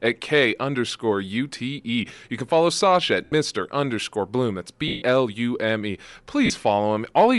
at K underscore U T E. You can follow Sasha at Mr. underscore Blume. That's B L U M E. Please follow him. All he